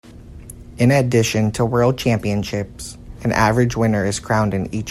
In addition to world championships, an average winner is crowned in each